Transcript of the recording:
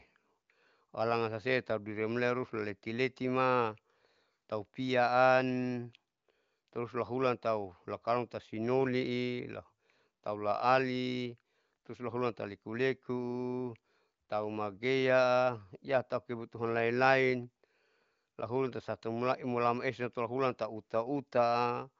alangan sasela taudurian lerus lileti leti matau piaam tarus lahulan tahu kalo tasinoliii taula laali terus lahun talilekuleku tahu magea iya taukebutuhan lain lain lahulan tasaumulai lam esa tolohulan tauta uta.